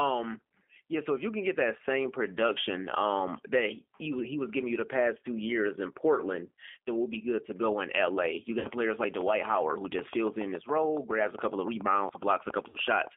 Um, yeah, so if you can get that same production um, that he, he was giving you the past two years in Portland, then we'll be good to go in LA. You got players like Dwight Howard who just fills in his role, grabs a couple of rebounds, blocks a couple of shots.